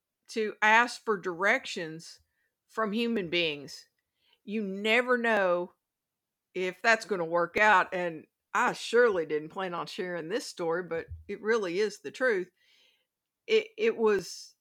to ask for directions from human beings. You never know if that's going to work out and I surely didn't plan on sharing this story, but it really is the truth. It it was